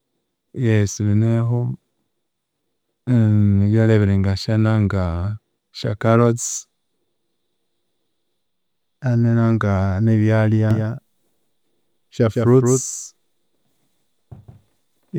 Yes bineho, ebyalya ebiringa syananga syacarrots, nenanga nebyalya, sya fruits,